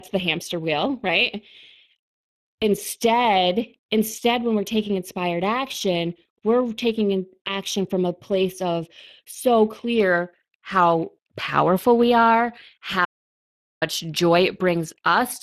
the hamster wheel, right? Instead, instead when we're taking inspired action, we're taking action from a place of so clear how powerful we are, how much joy it brings us